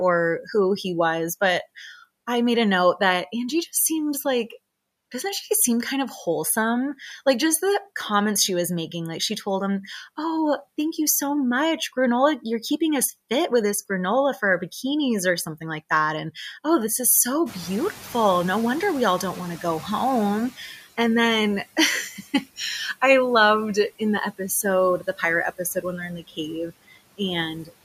or who he was, but I made a note that Angie just seems like doesn't she seem kind of wholesome? Like just the comments she was making. Like she told him, "Oh, thank you so much, granola. You're keeping us fit with this granola for our bikinis or something like that." And oh, this is so beautiful. No wonder we all don't want to go home. And then I loved in the episode, the pirate episode, when they're in the cave and